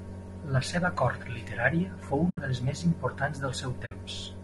La seva cort literària fou una de les més importants del seu temps.